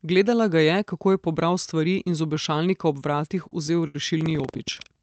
Gledala ga je, kako je pobral stvari in z obešalnika ob vratih vzel rešilni jopič.